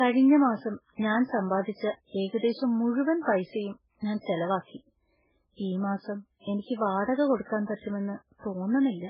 കഴിഞ്ഞ മാസം ഞാൻ സമ്പാദിച്ച ഏകദേശം മുഴുവൻ പൈസയും ഞാൻ ചെലവാക്കി. ഈ മാസം എനിക്ക് വാടക കൊടുക്കാൻ പറ്റുമെന്ന് തോന്നണില്ല.